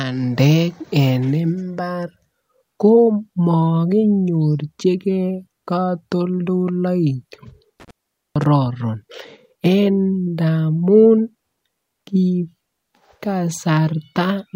bandek en mbar ko makinyorchigei katoldoleywek kororon ndamun ki kasarta